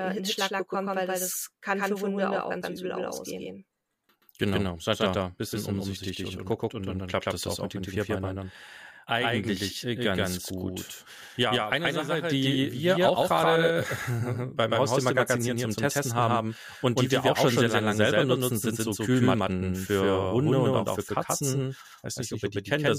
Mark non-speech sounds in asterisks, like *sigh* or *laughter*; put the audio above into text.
einen Hitzschlag bekommt, weil das kann für Hunde auch ganz übel ausgehen. Genau, seid da ein bisschen umsichtig und guckt und dann klappt das auch mit den Vierbeinern eigentlich äh, ganz gut. Ja, eine Sache, die wir auch gerade *laughs* beim Haustiermagazin hier zum Testen haben und die wir auch schon sehr lange selber nutzen, sind so Kühlmatten für Hunde und auch für Katzen. Weiß nicht, ob ihr die kennt.